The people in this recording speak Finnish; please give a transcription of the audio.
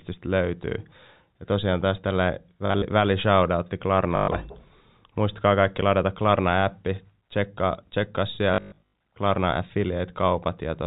löytyy. Ja tosiaan taas tällä väli, väli shoutoutti Klarnalle. Muistakaa kaikki ladata Klarna-appi, tsekkaa, tsekkaa sieltä Klarna Affiliate-kaupat ja